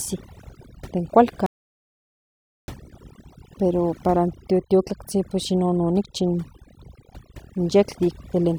ninzi den cualcan pero paran tiotio tlacshin pos yenon onicchi in yel de